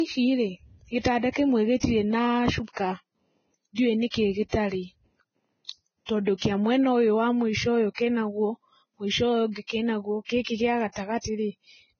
ici-rĩ, gĩtanda kĩmwe gĩtirĩ na cuka, ndiũĩ nĩkĩ gĩtarĩ tondũ kĩa mwena ũyũ wa mũico ũyũ kĩnagũo, mũico ũyũ ũngĩ kĩnagũo, gĩkĩ kĩa gatagatĩ-rĩ